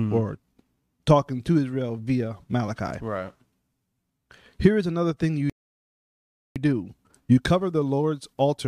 mm-hmm. or talking to Israel via Malachi. Right. Here is another thing you do. You cover the Lord's altar